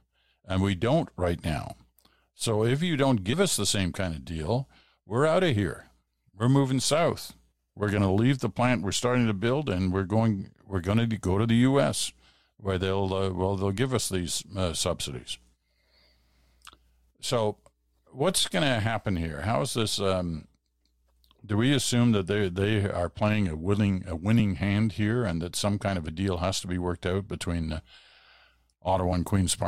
and we don't right now. So if you don't give us the same kind of deal, we're out of here. We're moving south. We're going to leave the plant we're starting to build, and we're going we're going to go to the U.S. where they'll uh, well they'll give us these uh, subsidies. So what's going to happen here? How is this? Um, do we assume that they they are playing a winning a winning hand here, and that some kind of a deal has to be worked out between uh, Ottawa and Queens